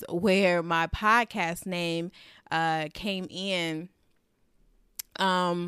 where my podcast name uh, came in. Um,